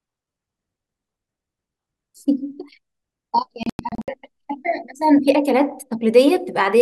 اه يعني بجد مثلا في اكلات تقليدية بتبقى عادية